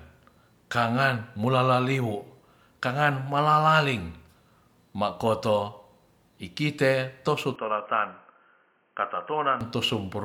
kangan mulalaliwu' kangan malalaling ma' koto ikite tosu toratan katatonan